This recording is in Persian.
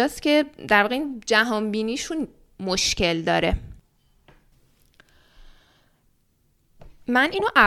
که در واقع این جهان بینیشون مشکل داره من اینو